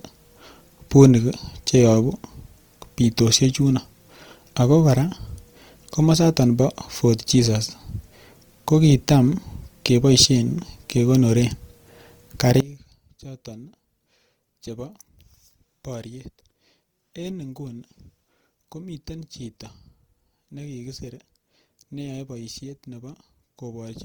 bunik che yobu bitoshek chuno. Ago kora komosato bo Fort Jesus ko kitam keboisien kekonoren karik choton chebo boryet. En nguni komiten chito ne kigisir neyoe boisiet nebo koborchinot